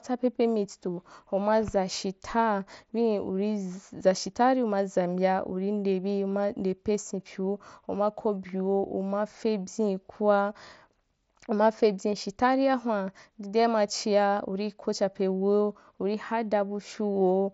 tsa pepe meat toh, uma za shitaa vin, uri zashita ari uma zambya urî, nde be uma pe senpyu uma ko byu weu, uma febyin, kua umafebyin shita arîa hun’a, dedea anachia uri ko chapeniwo urì hada bufyu weu